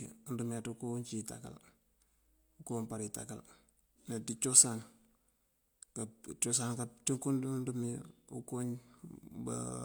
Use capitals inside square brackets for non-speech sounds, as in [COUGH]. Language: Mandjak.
und meet koo unci wí takal ko umpar wí takal meeţí cosan [HESITATION] kanţënkund te ime ukowi